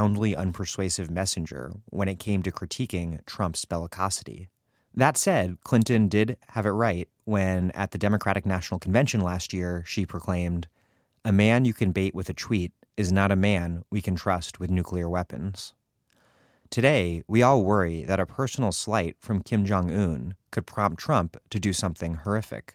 unpersuasive messenger when it came to critiquing Trump's bellicosity. That said, Clinton did have it right when, at the Democratic National Convention last year, she proclaimed, A man you can bait with a tweet is not a man we can trust with nuclear weapons. Today, we all worry that a personal slight from Kim Jong un could prompt Trump to do something horrific.